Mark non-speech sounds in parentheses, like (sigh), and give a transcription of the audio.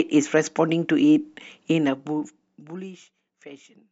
is responding to it in a (unintelligible) bullish fashion